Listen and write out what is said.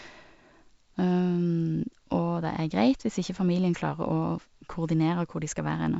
Og det er greit hvis ikke familien klarer å koordinere hvor de skal være henne.